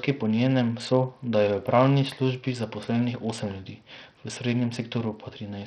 po njenem so, da je v pravni službi zaposlenih osem ljudi, v osrednjem sektorju pa trinajst.